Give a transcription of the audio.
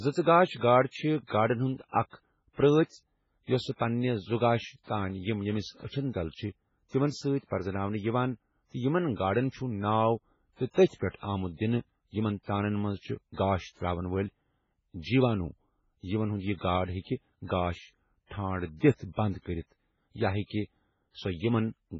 زٕژٕگاش گاڈ چھہٕ گاڈَن ہِنٛد اَکھ پرٛٲژؠ یۄَس پَنہِ زُگاش تان یِم یێمِس أچھَن تَل چھہٕ تِمَن سٟتؠ پرَٛزناونہٕ یِوان تہٕ یِمَن گاڈَن چھُ ناو تہٕ تَتھی پێٹھہٕ آمُت دِنہٕ یِمَن تانَن مَنٛز چھہٕ گاش ترٛاوَن وٲلؠ جيٖوانوٗ یِمَن ہُنٛد یہِ گاڈ ہێکہِ گاش ٹھانڈٕ دِتھ بَنٛد کٔرِتھ یا ہێکہِ سۄَ یِمَن